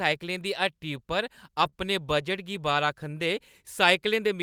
साइकलें दी हट्टी उप्पर अपने बजटै गी बारा खंदे साइकलें दे